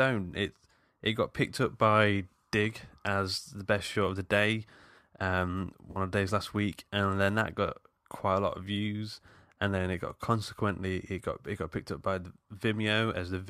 own. It it got picked up by Digg as the best short of the day um, one of the days last week, and then that got quite a lot of views. And then it got consequently it got it got picked up by Vimeo as the